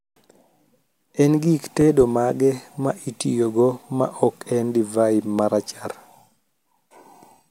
en gik tedo mage ma itiyogo ma ok en divai ma rachar